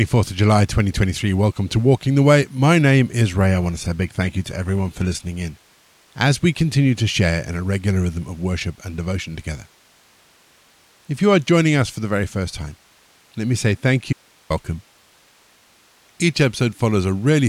24th of July 2023. Welcome to Walking the Way. My name is Ray. I want to say a big thank you to everyone for listening in as we continue to share in a regular rhythm of worship and devotion together. If you are joining us for the very first time, let me say thank welcome. Each episode follows a really